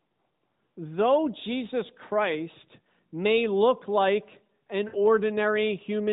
Though Jesus Christ may look like an ordinary human